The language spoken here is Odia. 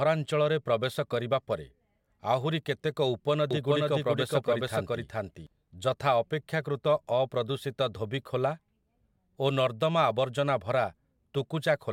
ସହରାଞ୍ଚଳରେ ପ୍ରବେଶ କରିବା ପରେ ଆହୁରି କେତେକ ଉପନଦୀଗୁଡ଼ିକ ପ୍ରବେଶ କରିଥାନ୍ତି, ଯଥା ଅପେକ୍ଷାକୃତ ଅପ୍ରଦୂଷିତ ଧୋବି ଖୋଲା ଓ ନର୍ଦ୍ଦମା ଆବର୍ଜନା ଭରା ତୁକୁଚା ଖୋଲା